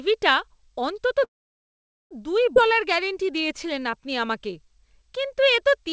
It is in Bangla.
টিভিটা অন্তত দুই চলার গ্যারাণ্টি দিয়েছিলেন আপনি আমাকে, কিন্তু এ তো